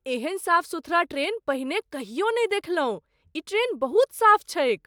एहन साफ सुथरा ट्रेन पहिने कहियो नहि देखलहुँ! ई ट्रेन बहुत साफ छैक!